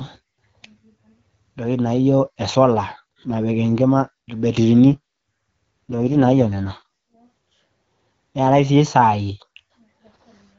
ntoki naijo esola napik enkima irbetirini, ntokitin naijo nena. Neetae sii isaai